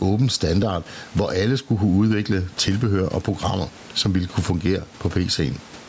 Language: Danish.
åben standard, hvor alle skulle kunne udvikle tilbehør og programmer som ville kunne fungere på PC'en.